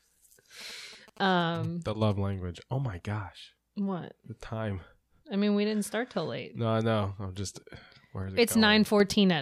um, the love language. Oh my gosh. What? The time. I mean, we didn't start till late. No, I know. I'm just. Where is it it's nine fourteen at